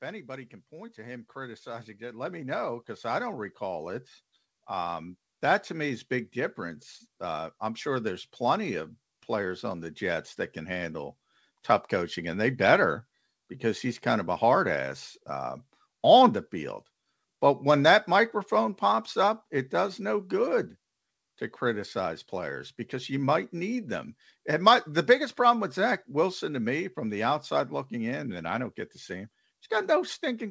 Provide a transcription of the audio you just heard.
anybody can point to him criticizing it, let me know because I don't recall it. Um, that to me is big difference. Uh, I'm sure there's plenty of players on the Jets that can handle top coaching, and they better because he's kind of a hard ass uh, on the field. But when that microphone pops up, it does no good to criticize players because you might need them. And my the biggest problem with Zach Wilson to me from the outside looking in, and I don't get to see him, he's got no stinking